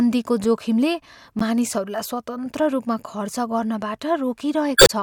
मन्दीको जोखिमले मानिसहरूलाई स्वतन्त्र रूपमा खर्च गर्नबाट रोकिरहेको छ।